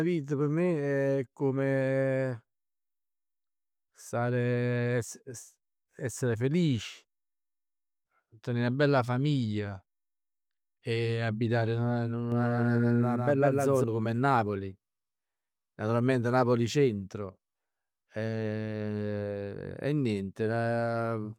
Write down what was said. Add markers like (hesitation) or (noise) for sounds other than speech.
vita p' me (hesitation) è come (hesitation) stare (hesitation) es- s- essere felici, tenè 'na bella famiglia e abitare in una, in una una bella zona come Napoli. Naturalmente Napoli centro, (hesitation) e niente. (hesitation) 'Na